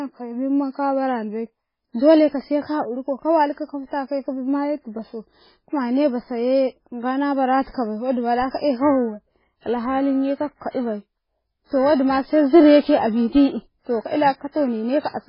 kananka memman ka waluka ka fatakaye kamayetu basau ka nayene basaye nga na baratika bai wadi ma da eka wowai alhali ye kanan sibai towodima se zireke abit'i to ka'ila ka tonenka